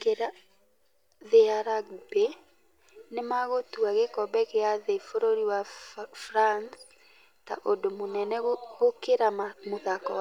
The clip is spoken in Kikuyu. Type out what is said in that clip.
akĩra thĩ ya rugby , nĩmagũtua gĩkobe gĩa thĩ bũrũri wa france ta ũndũ mũnene gũkĩra mũthako